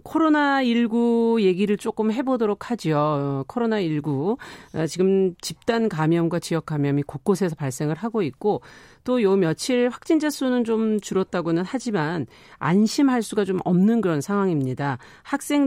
코로나19 얘기를 조금 해보도록 하죠. 어, 코로나19. 어, 지금 집단 감염과 지역 감염이 곳곳에서 발생을 하고 있고 또 요 며칠 확진자 수는 좀 줄었다고는 하지만 안심할 수가 좀 없는 그런 상황입니다. 학생들